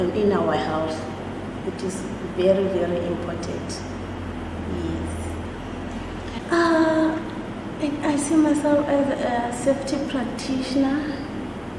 in our health. It is very, very important. Yes. Uh, I see myself as a safety practitioner.